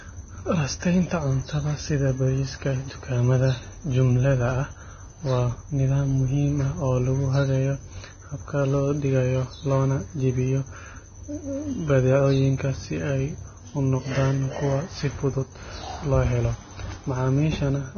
Rasteynta cuntada sida bariiska dukaamada jumlada ah waa nidaam muhiim ah oo lagu hagaajiyo habka loo dhigayo loona iibiyo badeecooyinka si ay u noqdaan kuwo si fudud loo helo macaamiishana